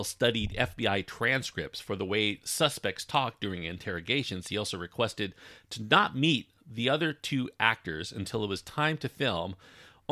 studied FBI transcripts for the way suspects talk during interrogations. He also requested to not meet the other two actors until it was time to film.